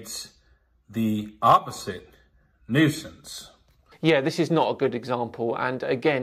the opposite nuisance. Yeah, this is not a good example, and again,